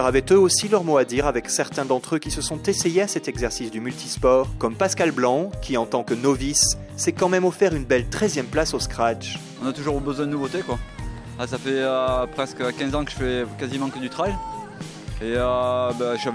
avaient eux aussi leur mot à dire avec certains d'entre eux qui se sont essayés à cet exercice du multisport, comme Pascal Blanc, qui en tant que novice s'est quand même offert une belle 13e place au scratch. On a toujours besoin de nouveautés quoi. Ah, ça fait euh, presque 15 ans que je fais quasiment que du trail. Et euh, bah, j'avais